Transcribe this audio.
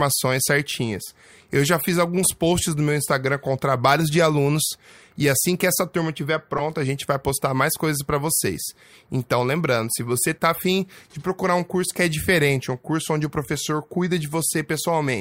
informações certinhas. Eu já fiz alguns posts no meu Instagram com trabalhos de alunos e assim que essa turma estiver pronta, a gente vai postar mais coisas para vocês. Então, lembrando, se você tá afim de procurar um curso que é diferente, um curso onde o professor cuida de você pessoalmente,